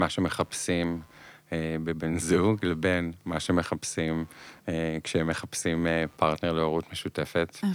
מה שמחפשים אה, בבן זוג לבין מה שמחפשים אה, כשהם מחפשים אה, פרטנר להורות משותפת? אני